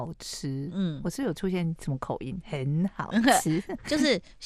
吃。嗯，我是有出现什么口音？很好 吃，就是